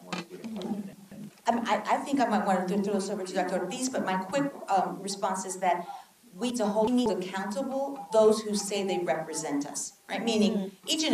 more in. Um, I, I, think I might want to throw this over to Dr. Ortiz, but my quick um, response is that we need to hold accountable those who say they represent us, right? Meaning mm-hmm. each